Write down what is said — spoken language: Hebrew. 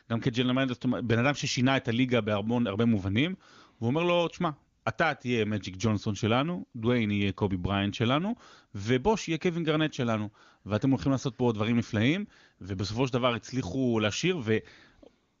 גם כג'נרל מנדס, בן אדם ששינה את הליגה בהרבה מובנים. והוא אומר לו, תשמע, אתה תהיה מג'יק ג'ונסון שלנו, דוויין יהיה קובי בריינד שלנו, ובוש יהיה קווין גרנט שלנו. ואתם הולכים לעשות פה דברים נפלאים, ובסופו של דבר הצליחו להשאיר, ו...